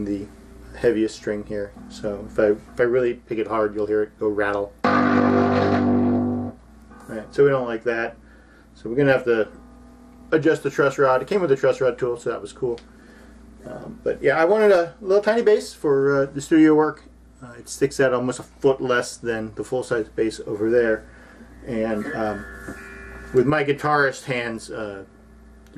the heaviest string here. So if I, if I really pick it hard, you'll hear it go rattle. All right, so we don't like that. So we're gonna have to adjust the truss rod. It came with the truss rod tool, so that was cool. Um, but yeah, I wanted a little tiny bass for uh, the studio work. Uh, it sticks out almost a foot less than the full-size bass over there. And um, with my guitarist hands, uh,